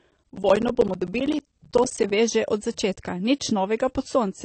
Vojno bomo dobili, to se ve že od začetka, nič novega pod soncem!